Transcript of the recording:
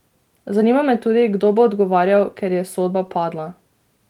Zanima me tudi, kdo bo odgovarjal, ker je sodba padla?